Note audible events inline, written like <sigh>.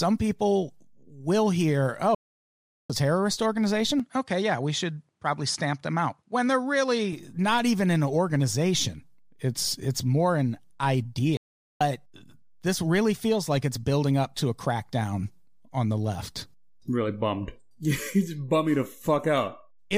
some people will hear, "Oh, a terrorist organization? Okay, yeah, we should probably stamp them out." When they're really not even an organization. It's it's more an idea, but this really feels like it's building up to a crackdown on the left. Really bummed. <laughs> He's bumming the fuck out